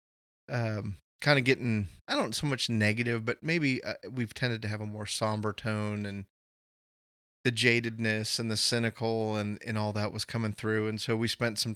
um, kind of getting I don't so much negative, but maybe uh, we've tended to have a more somber tone and the jadedness and the cynical and and all that was coming through, and so we spent some